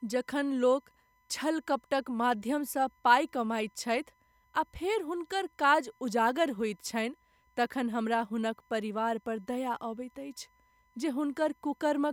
जखन लोक छल कपटक माध्यमसँ पाइ कमाइत छथि आ फेर हुनकर काज उजागर होइत छनि तखन हमरा हुनक परिवार पर दया अबैत अछि जे हुनकर कुकर्मक